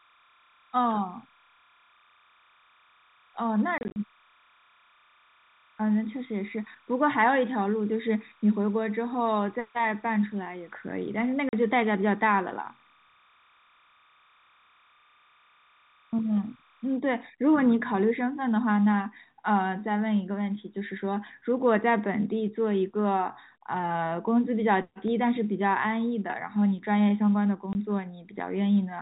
哦。哦，那啊，那确实也是。不过还有一条路，就是你回国之后再办出来也可以，但是那个就代价比较大了啦。嗯嗯，对，如果你考虑身份的话，那呃，再问一个问题，就是说，如果在本地做一个呃工资比较低，但是比较安逸的，然后你专业相关的工作，你比较愿意呢，